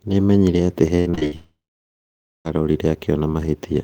nĩmenyire atĩ hena arorire akĩona mahïtia